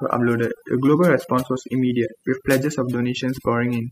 were uploaded the global response immediate with pledges of donations pouring in